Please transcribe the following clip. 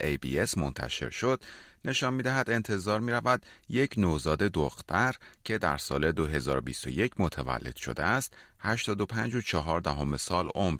ABS منتشر شد نشان میدهد انتظار می رود یک نوزاد دختر که در سال 2021 متولد شده است 854 دهم سال عمر